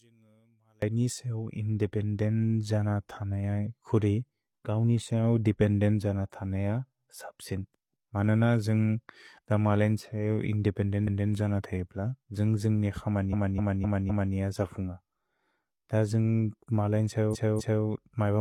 ज्य्न्गु मलै निसएव् इन्दिपेन्देन् द्अनतनेय कुरि, गौनि अएव् दिपेन्देन् द्अनतनेय सप्सिन्। म्नन ज्य्न्गु द मलै निसएव् इन्दिपेन्देन् द्अनतयेप्ल, ज्य्न्ग् ज्य्न्ग् ने खमनिय त्सफुन्ग। द ज्य्न्गु मलै निसएव् मैब